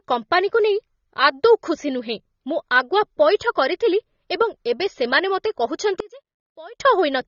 କମ୍ପାନୀକୁ ନେଇ ଆଦୌ ଖୁସି ନୁହେଁ। ମୁଁ ଆଗୁଆ ପଇଠ କରିଥିଲି, ଏବଂ ଏବେ ସେମାନେ ମୋତେ କହୁଛନ୍ତି ଯେ ପଇଠ ହୋଇନଥିଲା!